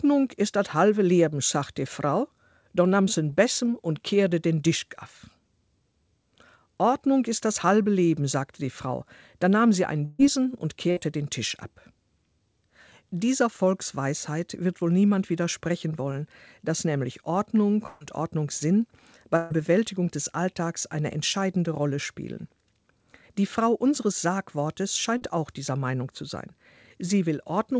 Ordnung ist das halbe Leben, sagte die Frau, dann nahm sie einen Bessem und kehrte den Tisch auf. Ordnung ist das halbe Leben, sagte die Frau, dann nahm sie einen Besen und kehrte den Tisch ab. Dieser Volksweisheit wird wohl niemand widersprechen wollen, dass nämlich Ordnung und Ordnungssinn bei der Bewältigung des Alltags eine entscheidende Rolle spielen. Die Frau unseres Sagwortes scheint auch dieser Meinung zu sein. Sie will Ordnung